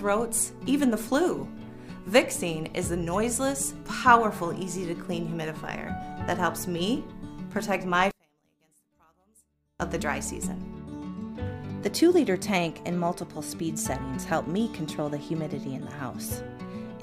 throats, even the flu. Vixine is a noiseless, powerful, easy to clean humidifier that helps me protect my family against the problems of the dry season. The 2 liter tank in multiple speed settings help me control the humidity in the house